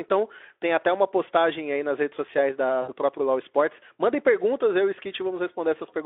então tem até uma postagem aí nas redes sociais da, do próprio Law Sports. Mandem perguntas, eu e o Skit vamos responder essas